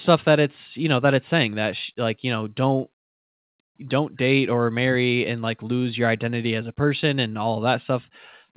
stuff that it's you know that it's saying that she, like you know don't don't date or marry and like lose your identity as a person and all that stuff.